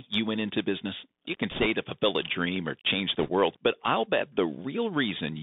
you went into business? You can say to fulfill a dream or change the world, but I'll bet the real reason